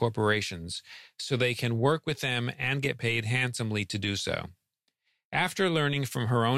corporations so they can work with them and get paid handsomely to do so. After learning from her own